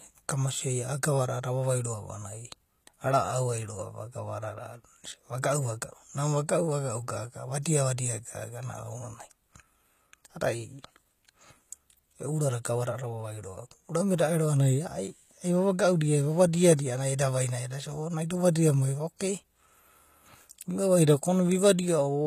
Kamasia a’a gava da ava vai roa’va ara’au ai roa’va. Vagau, nana vagau vagau gaga, va di ava dia gaga a’ananaa ounanai e’u uro da gava dada avavaida roa’va. Urame da eda a’ananai, va vagau da, va vadia da a’anana ai eda vainai eda sia, oh naida ova dia maiva, okay? Vi vaivai da ko nadia onia vi vidia o’